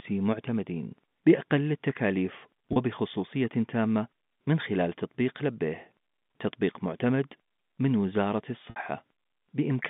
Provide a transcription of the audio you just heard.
معتمدين بأقل التكاليف وبخصوصية تامة من خلال تطبيق لبيه. تطبيق معتمد من وزارة الصحة.